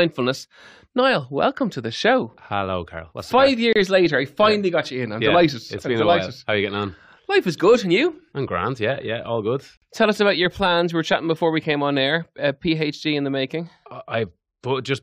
mindfulness. Niall, welcome to the show. Hello, Karl. What's Five years later, I finally yeah. got you in. I'm yeah. delighted. It's been I'm a delighted. while. How are you getting on? Life is good, and you? and grand, yeah, yeah, all good. Tell us about your plans. We were chatting before we came on air. A uh, PhD in the making. I put, just